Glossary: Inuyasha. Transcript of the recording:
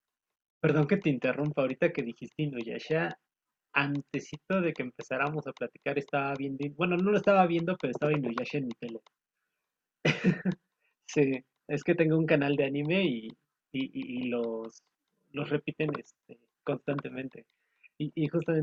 Perdón que te interrumpa, ahorita que dijiste Inuyasha, antesito de que empezáramos a platicar estaba viendo, bueno, no lo estaba viendo, pero estaba Inuyasha en mi tele. Sí, es que tengo un canal de anime y, y, y- y los, los repiten este, constantemente. Y, y justamente,